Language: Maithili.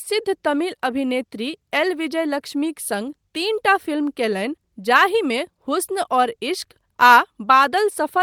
प्रसिद्ध तमिल अभिनेत्री एल. विजयलक्ष्मीक सङ्ग तीनटा फिल्म कयलनि जाहिमे 'हुस्न और इश्क' आ 'बादल' सफल